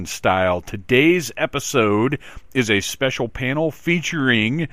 style. Today's episode is a special panel featuring